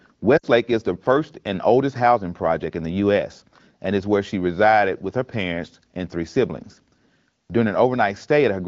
Westlake is the first and oldest housing project in the U.S., and is where she resided with her parents and three siblings. During an overnight stay at her